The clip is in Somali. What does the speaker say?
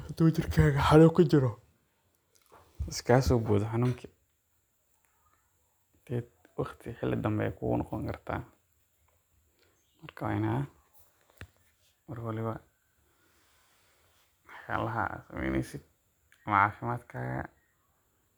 haduu jirkaaga xanuun kujiro iskaga soo boodo xanuunki, waqti dambe ayeey kugu noqon kartaa, marka waa in mar waliba wax yaabaha cafimadkaaga